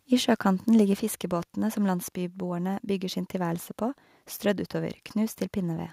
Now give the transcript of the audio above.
I sjøkanten ligger fiskebåtene som landsbyboerne bygger sin tilværelse på, strødd utover, knust til pinneved.